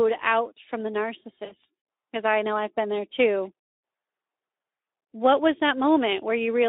out from the narcissist. Because I know I've been there too. What was that moment where you